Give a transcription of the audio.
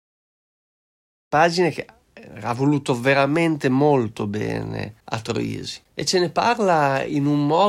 si capisce da queste pagine che ha voluto veramente molto bene a Troisi e ce ne parla in un